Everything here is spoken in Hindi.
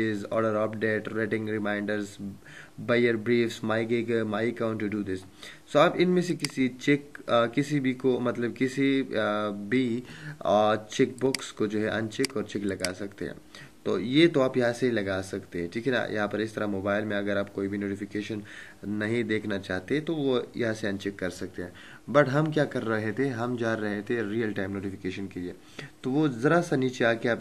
order update rating reminders buyer briefs my gig my account to do this so आप इनमें से किसी चेक किसी भी को मतलब किसी भी चेक बॉक्स को जो है अनचेक और चेक लगा सकते हैं तो ये तो आप यहाँ से ही लगा सकते हैं ठीक है ना यहाँ पर इस तरह मोबाइल में अगर आप कोई भी नोटिफिकेशन नहीं देखना चाहते तो वो यहाँ से अनचेक कर सकते हैं बट हम क्या कर रहे थे हम जा रहे थे रियल टाइम नोटिफिकेशन के लिए तो वो ज़रा सा नीचे आके आप